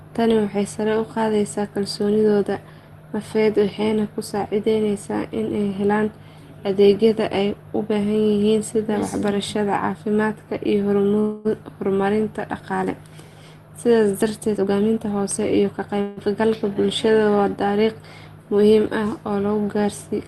Tani waxay sare u qaadaysaa kalsoonidooda nafeed waxayna ka saacidaysaa inay helaan adeegyada ay u baahan yihiin sida waxbarashada, caafimaadka iyo horumarinta dhaqaale. Sidaas darteed hoggaanminta hoose iyo ka qaybgalka bulshada waa dariiq muhiim ah oo lagu